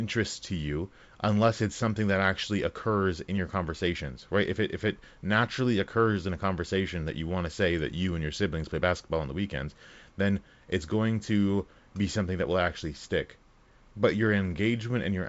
interest to you unless it's something that actually occurs in your conversations, right? If it if it naturally occurs in a conversation that you want to say that you and your siblings play basketball on the weekends, then it's going to be something that will actually stick. But your engagement and your